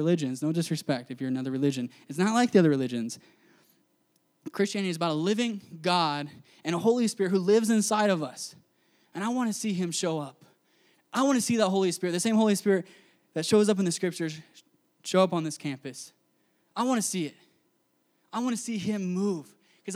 religions. No disrespect if you're another religion. It's not like the other religions. Christianity is about a living God and a Holy Spirit who lives inside of us. And I want to see him show up. I want to see that Holy Spirit, the same Holy Spirit that shows up in the scriptures, show up on this campus. I want to see it. I want to see him move because